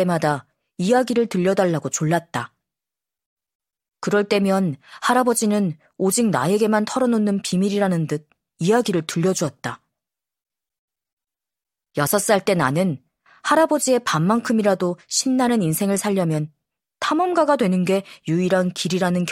때마다 이야기를 들려달라고 졸랐다. 그럴 때면 할아버지는 오직 나에게만 털어놓는 비밀이라는 듯 이야기를 들려주었다. 여섯 살 때 나는 할아버지의 반만큼이라도 신나는 인생을 살려면 탐험가가 되는 게 유일한 길이라는